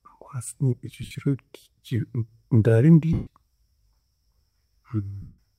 ankwase ekyo kiro ki ndaare ndigye.